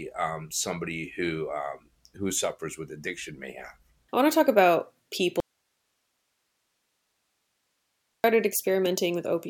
um, somebody who um, who suffers with addiction may have i want to talk about people started experimenting with